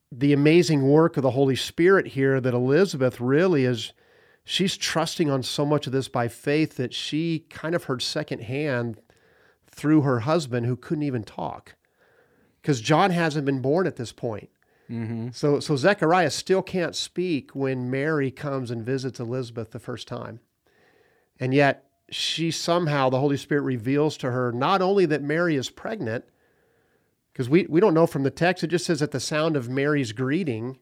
the amazing work of the Holy Spirit here that Elizabeth really is she's trusting on so much of this by faith that she kind of heard secondhand through her husband who couldn't even talk because John hasn't been born at this point. Mm-hmm. So, so Zechariah still can't speak when Mary comes and visits Elizabeth the first time. And yet, she somehow, the Holy Spirit reveals to her not only that Mary is pregnant, because we, we don't know from the text, it just says at the sound of Mary's greeting,